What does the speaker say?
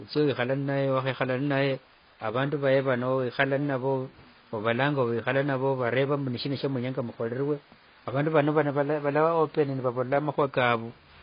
wikhala inaye, niwakhekhala inaye, avandu vae vano wikhala inavo, ovalanga niwikhala inavo novareva nishina shiamwenyanga mukhorerue? Avandu vano valava open nivavola mahua kavu.